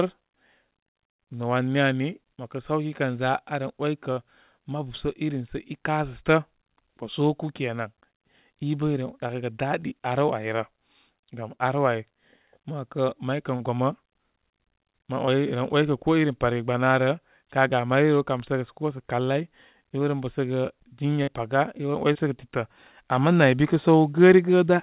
wan ni ani, mə 'wakə saw ki kən za, aren 'way kə mabu sə, irin sə i kasətə' kposoku kenan. i bə i ren ɗakəgə daɗi. ar wow ay rə. Gam ar wow abary. Mə 'wakə may kən gom mə mə way ren 'way kə ko iri parge gbanaarə ka' ga may rew kamsəgə kosə' kalai, i rew ren bə səgə tinya paga. i rewren 'way sə gə titə'. Ama naybi kə səw gərigə da'